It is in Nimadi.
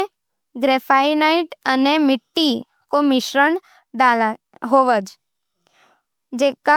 ग्रेफाइट अने मिट्टी रा मिश्रण होवे, जिणके